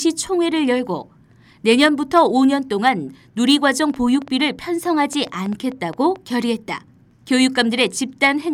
임시총회를 열고 내년부터 5년 동안 누리과정 보육비를 편성하지 않겠다고 결의했다. 교육감들의 집단